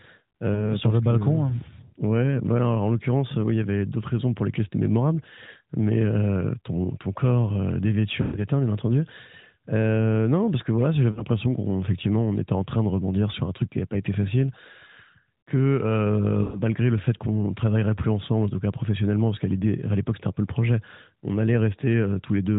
Euh, sur le balcon hein. Ouais, voilà. Alors en l'occurrence, oui, il y avait d'autres raisons pour lesquelles c'était mémorable, mais euh, ton, ton, corps dévêtu éteint bien entendu. non, parce que voilà, j'avais l'impression qu'on effectivement on était en train de rebondir sur un truc qui n'avait pas été facile que euh, malgré le fait qu'on travaillerait plus ensemble, en tout cas professionnellement, parce qu'à l'époque c'était un peu le projet, on allait rester euh, tous les deux